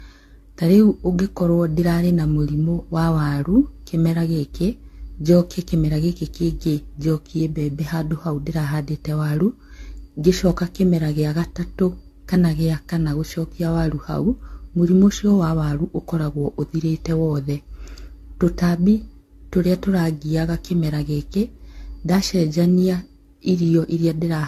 tarĩu ũngĩkorwo ndĩrarĩ na mũrimũ wa waru kĩmera gĩkĩ njoke kĩmera gĩkĩ kĩngĩ njokie mbembe handũ hau ndĩrahandĩte waru, ngĩcoka kĩmera gĩa gatatũ kana gĩa kana gũcokia waru hau mũrimũ ũcio wa waru ũkoragwo ũthirĩte wothe, tũtambi tũrĩa tũrangiaga kĩmera gĩkĩ ndacenjania irio iria